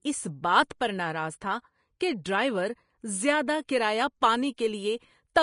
اس بات پر ناراض تھا کہ ڈرائیور زیادہ کرایہ پانے کے لیے